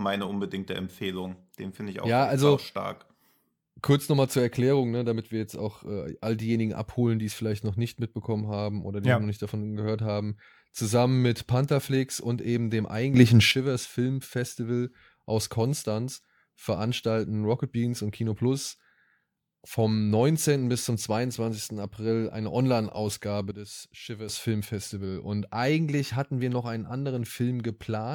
meine unbedingte Empfehlung. Den finde ich auch, ja, also, auch stark. Kurz nochmal zur Erklärung, ne, damit wir jetzt auch äh, all diejenigen abholen, die es vielleicht noch nicht mitbekommen haben oder die ja. noch nicht davon gehört haben zusammen mit Pantherflix und eben dem eigentlichen Shivers Film Festival aus Konstanz veranstalten Rocket Beans und Kino Plus vom 19. bis zum 22. April eine Online-Ausgabe des Shivers Film Festival. Und eigentlich hatten wir noch einen anderen Film geplant,